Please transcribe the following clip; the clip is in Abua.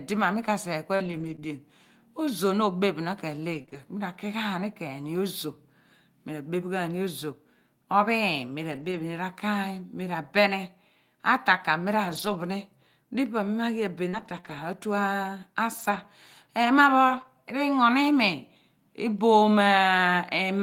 edi me mi ka sighe kualiom edien ku ozoh na obeph na ka leh ika ni ra ki ghaani khen ni ozoh mira beph ghaani ozoh ophiiny mira bephni rakaany mira beni ataka mira zuphni adighi pa mi ma ghi aben ataka atu asa ema pho rengo ni ma oboom ima